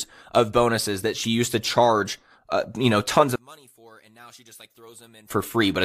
of bonuses that she used to charge, uh, you know, tons of money for. And now she just like throws them in for free, but